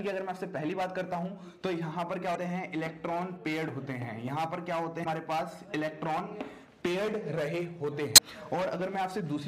की अगर मैं आपसे पहली बात करता हूं तो यहां पर क्या होते हैं इलेक्ट्रॉन पेयर्ड होते हैं यहां पर क्या होते हमारे पास इलेक्ट्रॉन पेयर्ड रहे होते और अगर मैं आपसे दूसरी